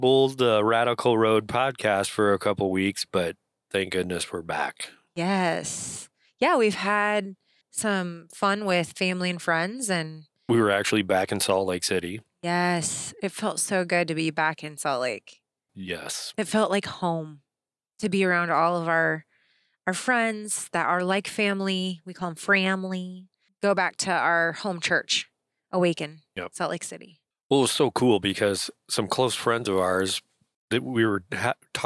the Radical Road podcast for a couple weeks. But thank goodness we're back. Yes, yeah, we've had some fun with family and friends and we were actually back in Salt Lake City. Yes, it felt so good to be back in Salt Lake. Yes. It felt like home to be around all of our our friends that are like family. We call them family. Go back to our home church, Awaken, yep. Salt Lake City. Well, it was so cool because some close friends of ours that we were ha-